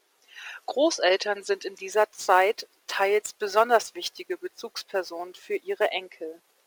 Großeltern sind in dieser Zeit teils besonders wichtige Bezugspersonen für ihre Enkel.